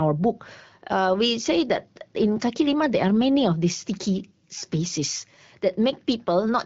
our book uh, we say that in Kaki Lima there are many of these sticky spaces that make people not